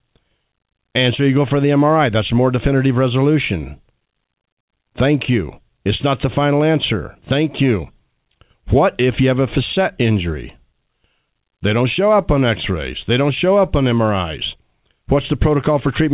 And so you go for the MRI. That's more definitive resolution. Thank you. It's not the final answer. Thank you. What if you have a facet injury? They don't show up on x rays, they don't show up on MRIs. What's the protocol for treatment